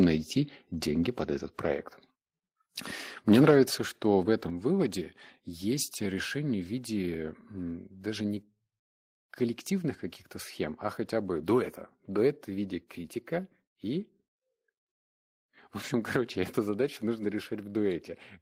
найти деньги под этот проект. Мне нравится, что в этом выводе есть решение в виде даже не коллективных каких-то схем, а хотя бы дуэта. Дуэт в виде критика и в общем, короче, эту задачу нужно решать в дуэте.